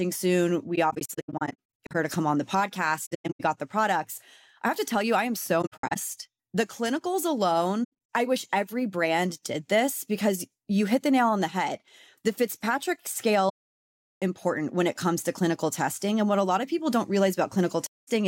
soon. We obviously want her to come on the podcast." And then we got the products. I have to tell you, I am so impressed. The clinicals alone I wish every brand did this because you hit the nail on the head. The Fitzpatrick scale important when it comes to clinical testing. And what a lot of people don't realize about clinical testing